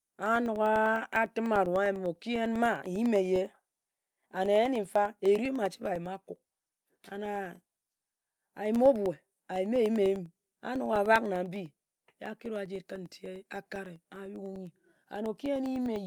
A nok a-tim a-ruwa nyiem, o-ki yen n-ma, nyiem ehye, and ehyen-nfa Erim achibe ayim-ma akuk and a achibe a-yim ma obue. A nok a-bak na mbi a ki ruweh aji kǝn nti ak are a yowue nyi, and oki yen-nyim